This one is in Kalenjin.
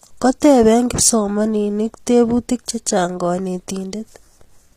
Kotepe kipsomaninik teputik chechang' kanetindet